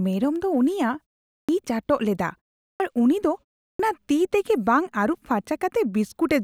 ᱢᱮᱨᱚᱢ ᱫᱚ ᱩᱱᱤᱭᱟᱜ ᱛᱤᱭ ᱪᱟᱴᱚᱜ ᱞᱮᱫᱟ, ᱟᱨ ᱩᱱᱤ ᱫᱚ ᱚᱱᱟ ᱛᱤ ᱛᱮᱜᱮ ᱵᱟᱝ ᱟᱨᱩᱵ ᱯᱷᱟᱨᱪᱟ ᱠᱟᱛᱮ ᱵᱤᱥᱠᱩᱴ ᱮ